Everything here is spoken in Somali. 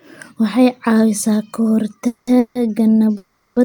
waxay caawisaa ka hortagga